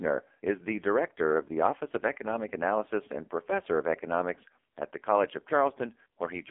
is the director of the Office of Economic Analysis and professor of economics at the College of Charleston, where he